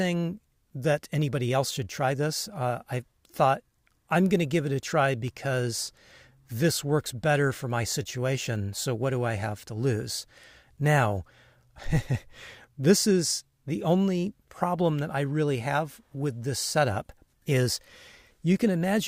saying that anybody else should try this. Uh, I thought I'm going to give it a try because this works better for my situation. So what do I have to lose? Now, this is the only problem that I really have with this setup is you can imagine